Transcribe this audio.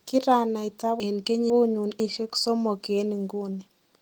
Kiranai tabuunyun en keyisiek somok en inguni.